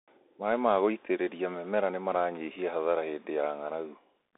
Maĩ ma gũitĩrĩria mĩmera nĩmaranyihia hathara hĩndĩ ya ng'arang'u